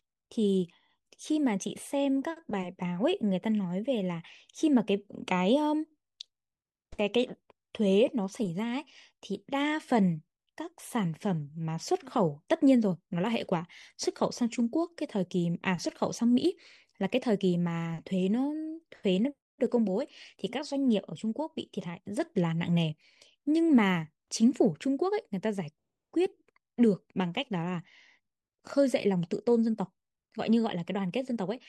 Thì khi mà chị xem các bài báo ấy, người ta nói về là khi mà cái cái um, cái cái thuế nó xảy ra ấy, thì đa phần các sản phẩm mà xuất khẩu tất nhiên rồi nó là hệ quả xuất khẩu sang Trung Quốc cái thời kỳ à xuất khẩu sang Mỹ là cái thời kỳ mà thuế nó thuế nó được công bố ấy, thì các doanh nghiệp ở Trung Quốc bị thiệt hại rất là nặng nề nhưng mà chính phủ Trung Quốc ấy người ta giải quyết được bằng cách đó là khơi dậy lòng tự tôn dân tộc gọi như gọi là cái đoàn kết dân tộc ấy